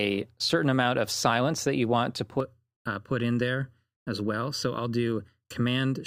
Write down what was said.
a certain amount of silence that you want to put, uh, put in there as well. So I'll do Command